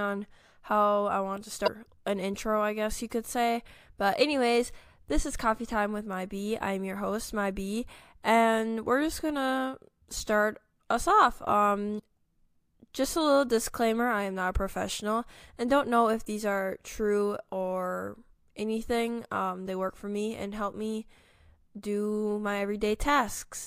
on how I want to start or an intro, I guess you could say. But, anyways, this is Coffee Time with Mai B. I'm your host, Mai B, and we're just gonna start us off. Um, just a little disclaimer I am not a professional and don't know if these are true or anything. Um, they work for me and help me do my everyday tasks.